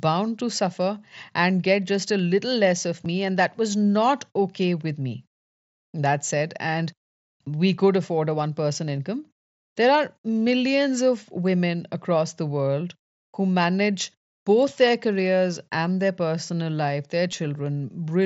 bound to suffer and get just a little less of me, and that was not okay with me. That said, and we could afford a one person income. There are millions of women across the world who manage both their careers and their personal life, their children,